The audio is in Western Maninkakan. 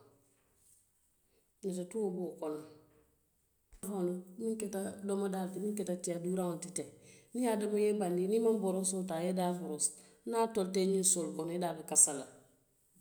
Netetuo be wo kono le, miŋ keta domodaa ti, miŋ keta tiya duuraŋo ti teŋ, niŋ i ye a domo i ye i bandii niŋ i maŋ boroosoo taa i ye a daa joosi niŋ a tolita i ñiŋ soolu kono, i daa be kasa la le.